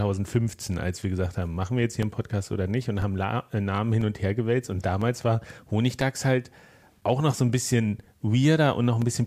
2015, als wir gesagt haben, machen wir jetzt hier einen Podcast oder nicht und haben La äh, Namen hin und her gewälzt und damals war Honigdachs halt auch noch so ein bisschen weirder und noch ein bisschen